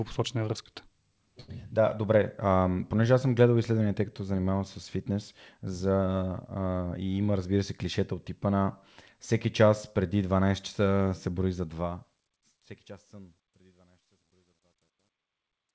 двупосочна е връзката. Да, добре. А, понеже аз съм гледал изследвания, тъй като занимавам с фитнес за, а, и има, разбира се, клишета от типа на всеки час преди 12 часа се брои за 2, всеки час сън преди 12 часа се брои за 2 часа. А, и съм